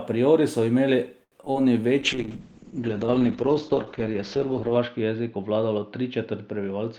priori so imeli oni večji gledalni prostor, ker je srbohrvaški jezik obvladalo tričetrt prebivalcev